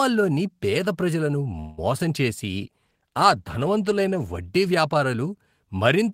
గ్రామాల్లోని పేద ప్రజలను మోసం చేసి ఆ ధనవంతులైన వడ్డీ వ్యాపారులు మరింత